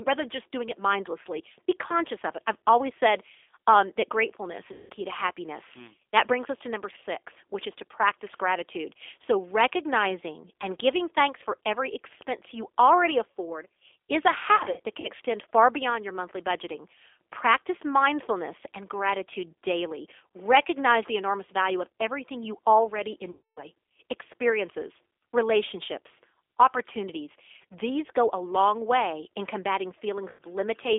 rather than just doing it mindlessly. Be conscious of it. I've always said. Um, that gratefulness key to happiness. Mm. That brings us to number six, which is to practice gratitude. So, recognizing and giving thanks for every expense you already afford is a habit that can extend far beyond your monthly budgeting. Practice mindfulness and gratitude daily. Recognize the enormous value of everything you already enjoy experiences, relationships, opportunities. These go a long way in combating feelings of limitation,